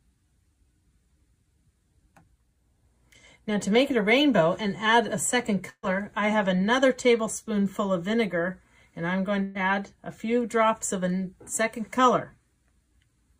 Now to make it a rainbow and add a second color, I have another tablespoonful of vinegar and I'm going to add a few drops of a second color.